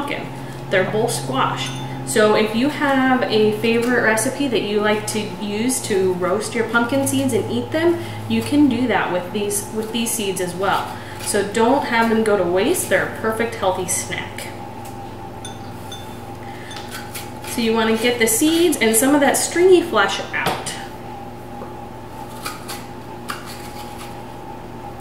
pumpkin. They're both squash. So if you have a favorite recipe that you like to use to roast your pumpkin seeds and eat them, you can do that with these, with these seeds as well. So don't have them go to waste. They're a perfect healthy snack. So you want to get the seeds and some of that stringy flesh out.